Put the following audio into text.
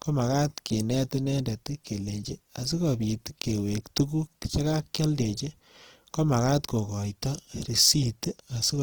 komakat kinet inendet kelenchi asikobit kewek tukuk chekokioldechi komakat kokoito risit